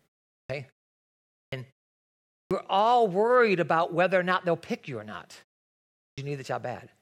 Okay? And you're all worried about whether or not they'll pick you or not because you need the job bad.